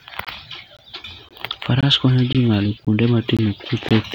Faras konyo ji ng'ado kuonde motimo kuthe e